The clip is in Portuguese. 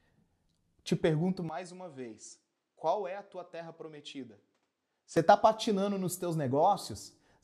te pergunto mais uma vez: qual é a tua terra prometida? Você está patinando nos teus negócios?